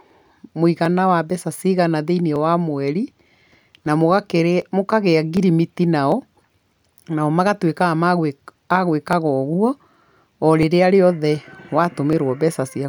mũigana wa mbeca cigana thĩinĩ wa mweri. Na mũkagĩa ngirimiti nao nao magatuĩkaga agwĩkaga ũguo o rĩrĩa rĩothe watũmĩrwo mbeca ciaku